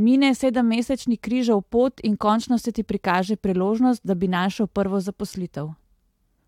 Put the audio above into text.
Mine sedemmesečni križev pot in končno se ti prikaže priložnost, da bi našel prvo zaposlitev.